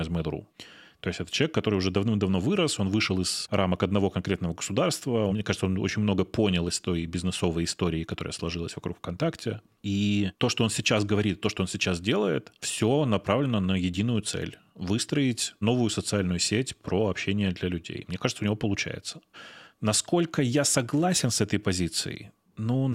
из Mail.ru. То есть это человек, который уже давным-давно вырос, он вышел из рамок одного конкретного государства. Мне кажется, он очень много понял из той бизнесовой истории, которая сложилась вокруг ВКонтакте. И то, что он сейчас говорит, то, что он сейчас делает, все направлено на единую цель – выстроить новую социальную сеть про общение для людей. Мне кажется, у него получается. Насколько я согласен с этой позицией, ну,